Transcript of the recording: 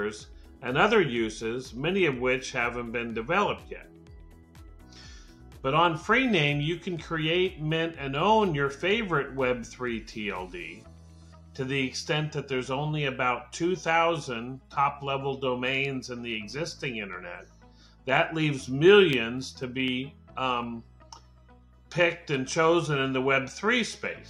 and other uses, many of which haven't been developed yet. But on Freename, you can create, mint, and own your favorite Web3 TLD to the extent that there's only about 2,000 top level domains in the existing internet. That leaves millions to be um, picked and chosen in the Web3 space.